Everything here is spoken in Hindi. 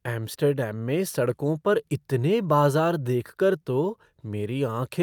ऐमस्टरडैम में सड़कों पर इतने बाज़ार देख कर तो मेरी आँखें